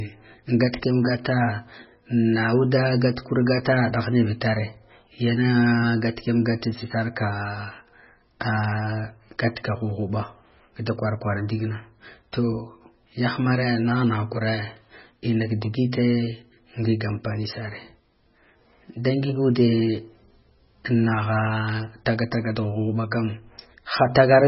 an gat kiyem gata anhuda gatkal gata dan nuvitare yene gat kiyam gata tsitarka an gatga ghuɓghuɓa kida kwara kwara ndikina lo yahmare nigha nigha kare vaka digite nga amfasare da ngig ude anazha takataka da ghubghuba kam takara